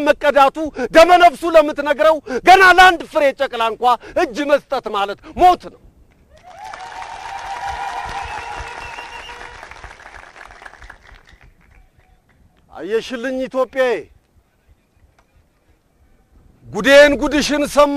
መቀዳቱ ደመነፍሱ ለምትነግረው ገና ለአንድ ፍሬ ጨቅላ እንኳ እጅ መስጠት ማለት ሞት ነው። አየሽልኝ ኢትዮጵያዬ፣ ጉዴን ጉድሽን